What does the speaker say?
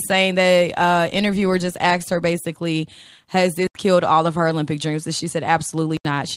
saying that uh, interviewer just asked her basically, has this killed all of her Olympic dreams? And she said, absolutely not.